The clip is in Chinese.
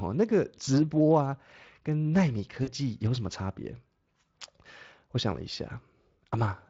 哈，那个直播啊，跟奈米科技有什么差别？”我想了一下，阿妈，